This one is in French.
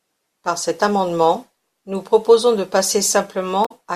Par cet amendement, nous proposons de passer simplement à